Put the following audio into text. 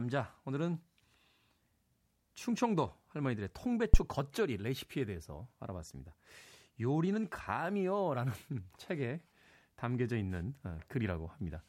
남자. 오늘은 충청도 할머니들의 통배추 겉절이 레시피에 대해서 알아봤습니다. 요리는 감이요. 라는 책에 담겨져 있는 어, 글이라고 합니다.